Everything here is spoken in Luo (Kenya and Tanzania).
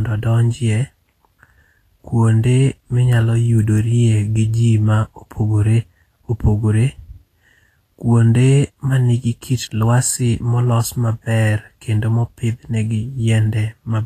odonjie. Kuonde minyalo yudorie gi ji ma opogore opogore. Kuonde manigi kit lwasi molos maber kendo ma opidh negi yiende